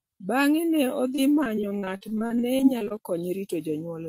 Bang'e ne odhi manyo ng'at ma ne nyalo konye rito jonyuolne.